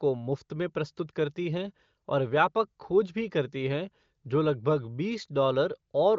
को मुफ़्त में प्रस्तुत करती हैं और व्यापक खोज भी करती हैं जो लगभग बीस डॉलर और